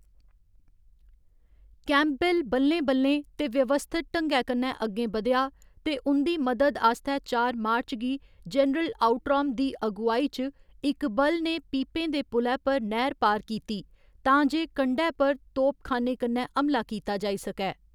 Campbell बल्लें बल्लें ते व्यवस्थित ढंगै कन्नै अग्गें बधेआ, ते उं'दी मदद आस्तै चार मार्च गी जनरल आउट्राम दी अगुआई च इक बल ने पीपें दे पुलै पर नैह्‌र पार कीती तां जे कंढै पर तोपखाने कन्ने हमला कीता जाई सकै।